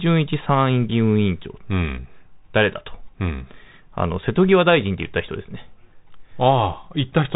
純一参院議運委員長、誰だと。あの瀬戸際大臣って言った人ですね。ああ、行った人